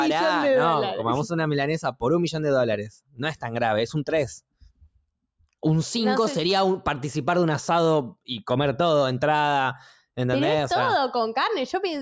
para. No, comamos una milanesa por un millón de dólares. No es tan grave, es un 3. Un 5 sería participar de un asado y comer todo, entrada, ¿Entendés? Tenés todo con carne. Yo